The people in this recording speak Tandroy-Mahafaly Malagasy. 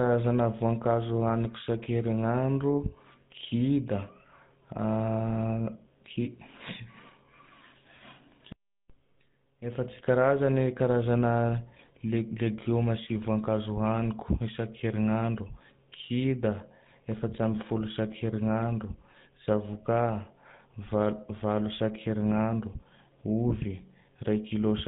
karazagne voan-kazo haniko isan-kerign'andro: kida. Efatsy karazagne karazagne le-legioma sy voankazo hoanoko isak'erign'andro: Kida efatsy amb folo isak'erign'adro, zavôkà val-valo isak'ering'andro, ovy raika kilô